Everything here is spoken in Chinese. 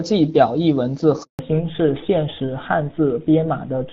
际表意文字核心是现时汉字编码的最